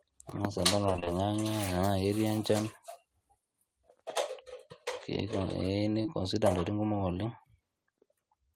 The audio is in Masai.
Nengas aingor oloingange tenaa ketii enchan, kifaa ake niconsider ntokitin kumok oleng